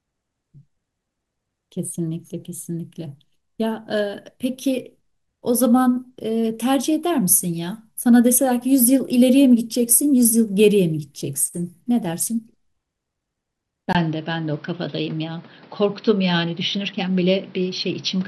Kesinlikle, kesinlikle. Ya e, peki o zaman e, tercih eder misin ya? Sana deseler ki 100 yıl ileriye mi gideceksin, 100 yıl geriye mi gideceksin? Ne dersin? Ben de ben de o kafadayım ya. Korktum yani düşünürken bile bir şey içim